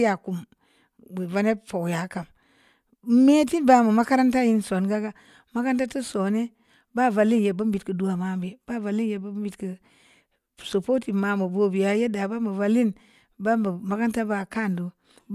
ya kumbu vank to'o’ ya kam mu tibamu makaranta e'e’ son gaga makarantatu sone’ ba vale’ ye’ bun birt ko’ dua mabe’ ba vale'yebu bit ko’ supporte’ mamuvo'o v'e'a dabu mu vale'n ba bun makaranta ba kan do’